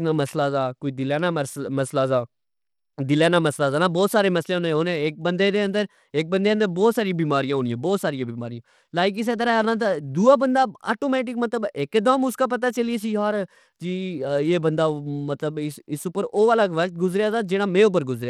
نا مصلعہ سا کوئی دلہ نا مصعلہ سا ،دلہ نا مصعلہ سا بوت سارے مصعلے ہونے اک بندے اندر بوت ساری بیماریاں ہونیا بوت ساری بیماریا لائک اسہ ترہ آنا دؤا بندا آٹومیٹک مطلب اسا پتا چلی جاسی یار جی اے بندا مطلب اس اپر او آلا وقت گزریا سا جیڑا میں اپر گزیا